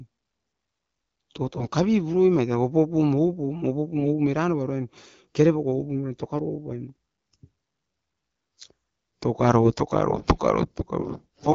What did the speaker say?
era, eran noa kere poko oupam ne pau nevait. Tokaro, kere poko oupam ne pau nevait.